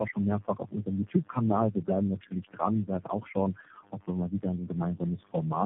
auch schon mehrfach auf unserem YouTube-Kanal. Wir bleiben natürlich dran, werden auch schauen, ob wir mal wieder ein gemeinsames Format